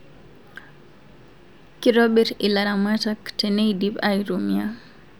Kitobir ilaramatak......teneidip aitumia